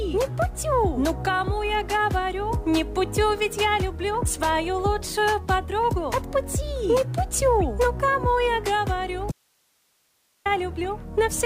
не путю. Ну кому я говорю? Не путю, ведь я люблю свою лучшую подругу. От пути, не путю. Ну кому я говорю? я люблю.